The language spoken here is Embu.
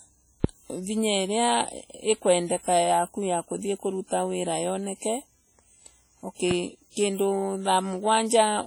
vinya iria ikwendeka yaku ya kuthii kuvuta wira yoneke. kindu thaa mugwanja